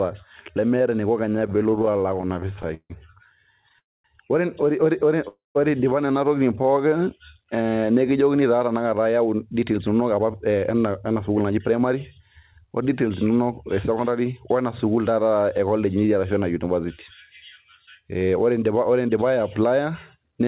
loan lemeeta eniko Kenya tenelotu alaku Kuna pisai, ore eidipa Nena tokitin pookin nikijokini taa tenakata details inonok apa te primary o details inonok, esekondari wena sukuul taata e college pre idipa ai apply niyanyu